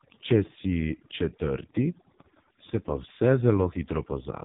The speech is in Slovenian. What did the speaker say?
Če si četrti, se pa vse zelo hitro pozabi.